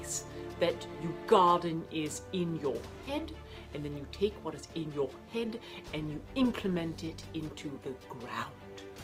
that you garden is in your head, and then you take what is in your head and you implement it into the ground.